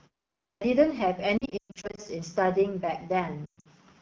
didn't have any interest in studying back then